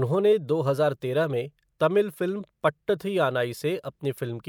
उन्होंने दो हजार तेरह में तमिल फ़िल्म पट्टाथु यानाई से अपनी फ़िल्म